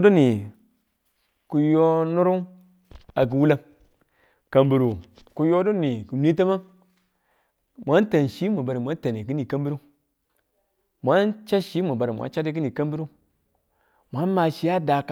ni, ki yo niru a kiwula, kambiru kiyodu niki nwe tang chi mun badu mwan tane kini kambiru, mwan chau chi mun badu mwan chade kini kambiru, mwan ma chiya daka